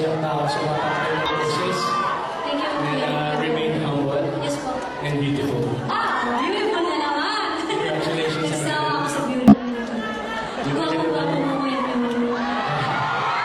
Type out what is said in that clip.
tao sa mga pangkailangan Thank you. And, uh,